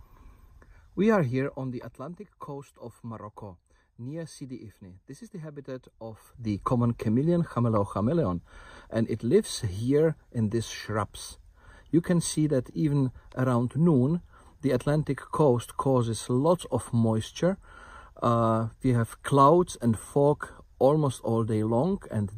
We are here on the Atlantic coast of Morocco, near Sidi Ifni. This is the habitat of the common chameleon, Chamaeleo chamaeleon, and it lives here in these shrubs. You can see that even around noon, the Atlantic coast causes lots of moisture. Uh, we have clouds and fog almost all day long, and